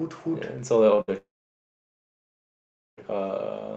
ya so my objective err